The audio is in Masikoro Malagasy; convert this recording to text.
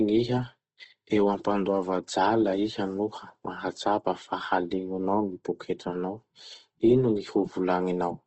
egny iha. Eo ampandoavandala iha no mahatsapa fa halignonao gny poketranao. Ino gny hovolagninao?